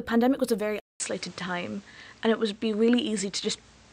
pandemic was a very isolated time, and it would be really easy to just